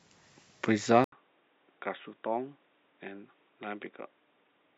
Pretzel Katsudon and Lime Pickle